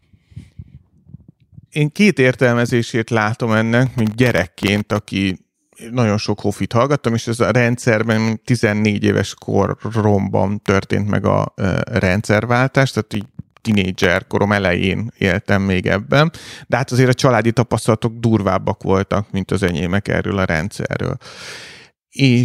én két értelmezését látom ennek, mint gyerekként, aki nagyon sok hofit hallgattam, és ez a rendszerben 14 éves koromban történt meg a rendszerváltás, tehát így tinédzser korom elején éltem még ebben, de hát azért a családi tapasztalatok durvábbak voltak, mint az enyémek erről a rendszerről. És